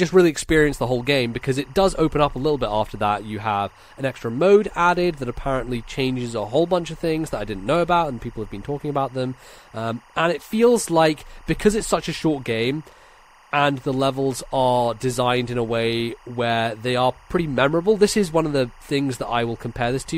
just really experience the whole game because it does open up a little bit after that. You have an extra mode added that apparently changes a whole bunch of things that I didn't know about, and people have been talking about them, um, and it feels like because it's such a short game and the levels are designed in a way where they are pretty memorable. This is one of the things that I will compare this to